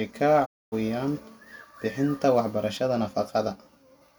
ka caawiyaan bixinta waxbarashada nafaqada.